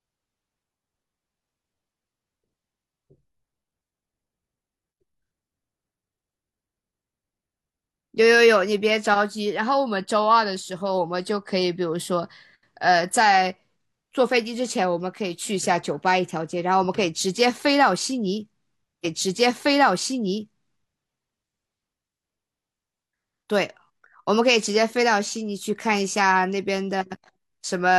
有有有，你别着急。然后我们周二的时候，我们就可以，比如说，呃，在坐飞机之前，我们可以去一下酒吧一条街，然后我们可以直接飞到悉尼。对，我们可以直接飞到悉尼去看一下那边的什么